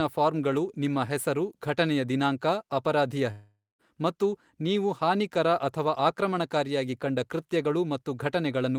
ಫಾರ್ಮ್ಗಳು ನಿಮ್ಮ ಹೆಸರು, ಘಟನೆಯ ದಿನಾಂಕ, ಅಪರಾಧಿಯ ಮತ್ತು ನೀವು ಹಾನಿಕರ ಅಥವಾ ಆಕ್ರಮಣಕಾರಿಯಾಗಿ ಕಂಡ ಕೃತ್ಯಗಳು ಮತ್ತು ಘಟನೆಗಳನ್ನು